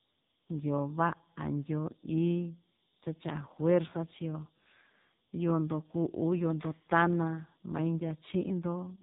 ndyoo va'a ndyoo ndyoo ií cha‑cha'a juerza chii‑yo yoo‑ndo ku'u yoo‑ndo tanan mai ndyaa chi'in‑ndo